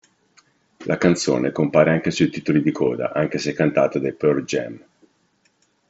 La canzone compare anche sui titoli di coda, anche se cantata dai Pearl Jam.